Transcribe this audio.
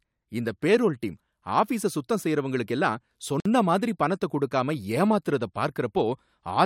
இந்த payroll team, ஆபீஸ சுத்தம் செய்யுறவங்களுக்கு எல்லாம் சொன்ன மாதிரி பணத்த கொடுக்காம ஏமாத்துறத பார்க்கறப்போ